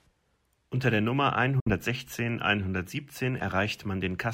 Unter der Nummer einhundertsechzehn einhundertsiebzehn erreicht man den